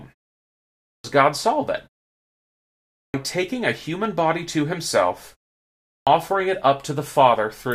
does God solve it? taking a human body to himself offering it up to the Father through